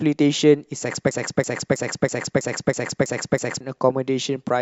is expected and accommodation